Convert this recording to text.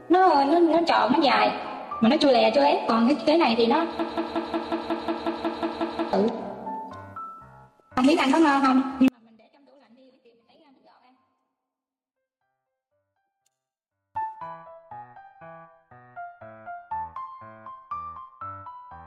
nó nó nó tròn nó dài mà nó chua lè chua ép còn cái khế này thì nó bự không biết ăn có ngon không nhưng mà mình để trong tủ lạnh đi biết tìm thấy ra được dọn ăn